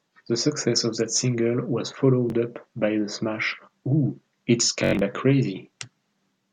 The success of that single was followed-up by the smash "Ooh It's Kinda Crazy".